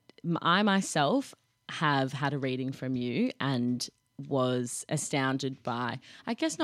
I myself have had a reading from you and was astounded by, I guess,